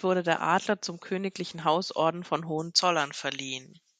wurde der Adler zum Königlichen Hausorden von Hohenzollern verliehen.